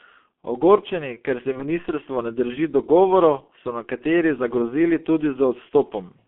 Ogorčeni, ker se ministrstvo ne drži dogovorov, so nekateri zagrozili tudi z odstopom.